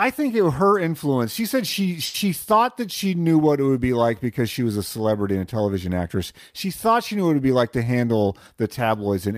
think it, her influence. She said she she thought that she knew what it would be like because she was a celebrity and a television actress. She thought she knew what it would be like to handle the tabloids in